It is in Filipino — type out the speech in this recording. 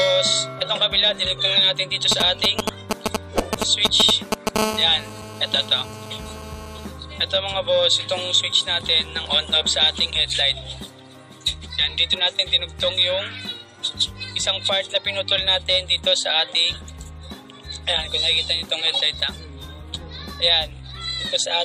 tapos itong kabila dinugtong na natin dito sa ating switch yan ito to ito mga boss itong switch natin ng on off sa ating headlight yan dito natin dinugtong yung isang part na pinutol natin dito sa ating ayan kung nakikita niyo itong headlight ha ayan dito sa